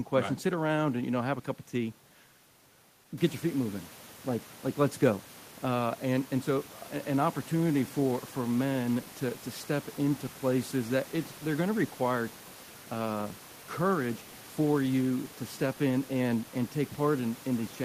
questions, right. sit around and, you know, have a cup of tea, get your feet moving, like, like let's go. Uh, and, and so an opportunity for, for men to, to step into places that it's, they're going to require uh, courage for you to step in and, and take part in, in these